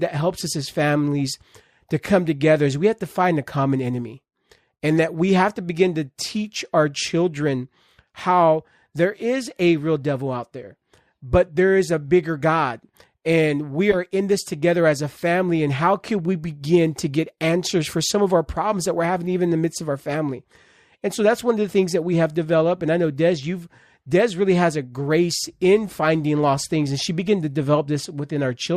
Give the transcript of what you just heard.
that helps us as families to come together is we have to find a common enemy and that we have to begin to teach our children how there is a real devil out there, but there is a bigger God. And we are in this together as a family. And how can we begin to get answers for some of our problems that we're having, even in the midst of our family? And so that's one of the things that we have developed. And I know, Des, you've Des really has a grace in finding lost things, and she began to develop this within our